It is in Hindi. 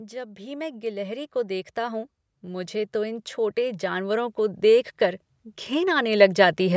जब भी मैं गिलहरी को देखता हूँ, मुझ तो इन छोटे जानवरों को देखकर घिन आने लग जाती